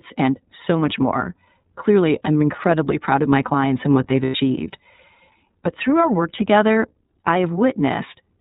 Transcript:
and so much more. Clearly, I'm incredibly proud of my clients and what they've achieved. But through our work together, I have witnessed